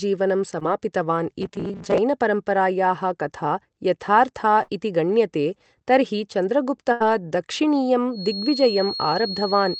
जीवनं समापितवान् इति जैन परम्परायाः कथा यथार्था इति गण्यते, तर्हि चन्द्रगुप्तः दक्षिणीयं दिग्विजयम् आरब्धवान् इति